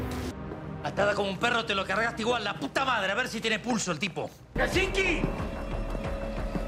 Atada como un perro te lo cargaste igual, la puta madre. A ver si tiene pulso el tipo. ¡Helsinki!